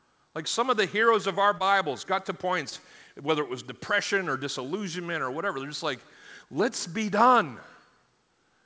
Like some of the heroes of our Bibles got to points, whether it was depression or disillusionment or whatever, they're just like, let's be done.